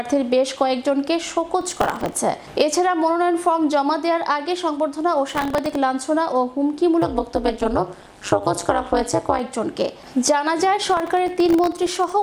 প্রার্থীর বেশ কয়েকজনকে শোকজ করা হয়েছে এছাড়া মনোনয়ন ফর্ম জমা দেওয়ার আগে সংবর্ধনা ও সাংবাদিক লাঞ্ছনা ও হুমকিমূলক বক্তব্যের জন্য শোকজ করা হয়েছে কয়েকজনকে জানা যায় সরকারের তিন মন্ত্রী সহ